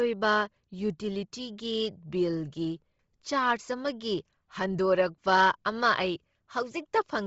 ꯑꯁꯣꯢꯕ utility ꯕꯤꯜꯒꯤ charge ꯑꯃꯒꯤ ꯍꯟꯗꯣꯔꯛꯄ ꯑꯃ ꯑꯩ ꯍꯧꯖꯤꯛꯇ